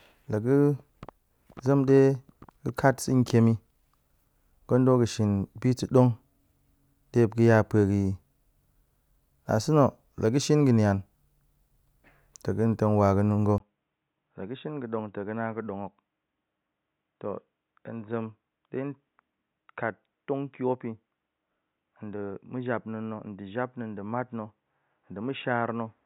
la ga̱ zem ɗe ga̱ kat sa̱ tiem gondo ga̱ shin bi ta̱ dong ɗe muop ga̱ ya pue ga̱ yi ɗa̱se na̱ la ga̱ shin ga̱ nian tong wa ga̱nung ga̱ la shin godong tong ga̱ na godong hok, to hen zem ɗe kat tong tiop yi nɗa̱ ma̱na̱a̱n na̱ nɗa̱ jap na̱ nɗa̱ matna̱, nɗa̱ ma̱shar na̱